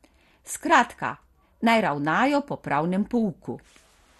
Skratka, naj ravnajo po pravnem pouku.